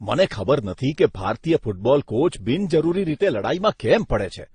મને ખબર નથી કે ભારતીય ફૂટબોલ કોચ બિનજરૂરી રીતે લડાઈમાં કેમ પડે છે.